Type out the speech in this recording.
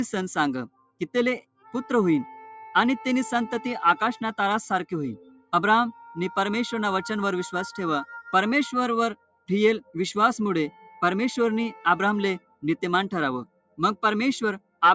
दिसन सांग की पुत्र होईन आणि त्यांनी संतती आकाशना तारा सारखी होईल अब्राम नि परमेश्वरना वचनवर विश्वास ठेवा परमेश्वरवर ठियेल विश्वासमुळे परमेश्वरनी आब्रामले नित्यमान ठराव मग परमेश्वर